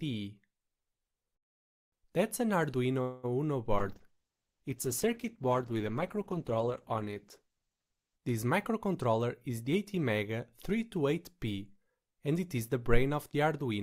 IDE. That's an Arduino Uno board. It's a circuit board with a microcontroller on it. This microcontroller is the ATmega 328P and it is the brain of the Arduino.